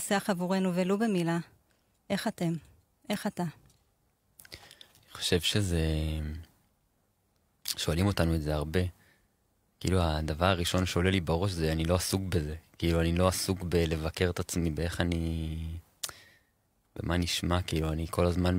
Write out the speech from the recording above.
לנסח עבורנו ולו במילה, איך אתם? איך אתה? אני חושב שזה... שואלים אותנו את זה הרבה. כאילו, הדבר הראשון שעולה לי בראש זה, אני לא עסוק בזה. כאילו, אני לא עסוק בלבקר את עצמי באיך אני... ומה נשמע, כאילו, אני כל הזמן